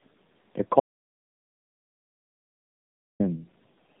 the cot in